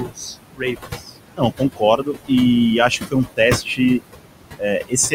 os Ravens? Não, concordo e acho que foi um teste é,